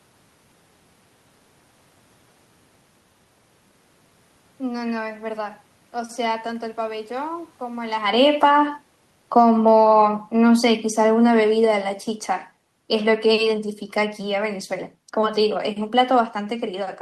No, no, es verdad. O sea, tanto el pabellón como las arepas, como, no sé, quizá alguna bebida la chicha, es lo que identifica aquí a Venezuela. Como te digo, es un plato bastante querido